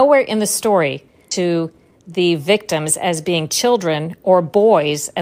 in the story to the victims as being children or boys at